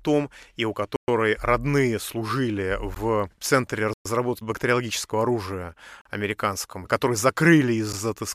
потом, и у которой родные служили в центре разработки бактериологического оружия американском, который закрыли из-за, так